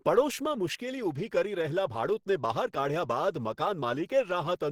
પડોશમાં મુશ્કેલી ઊભી કરી રહેલા ભાડૂતને બહાર કાઢ્યા બાદ મકાન માલિકે રાહત